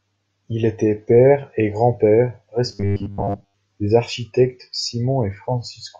Il était père et grand-père, respectivement, des architectes Simon et Francisco